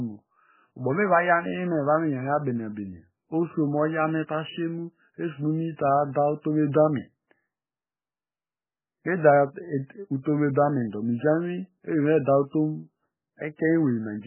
mamu bonu movayan inwune enyon mu abene ibeni iso moyawmevotashenu muesinu meta da utom edamin mida utom edamindo mijam inwi ewey nu meda utom ekeny ewei